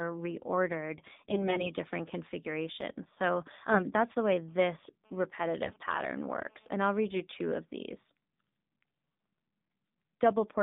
reordered in many different configurations. So um, that's the way this repetitive pattern works. And I'll read you two of these Double